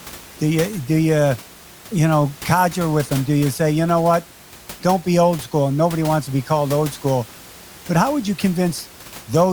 do you do you you know, codger with them? Do you say, you know what, don't be old school? nobody wants to be called old school. But how would you convince those